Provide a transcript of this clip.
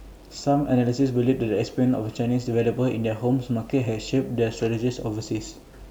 some analysts believe that the experience of Chinese developers in their homes market has shaped their strategies overseas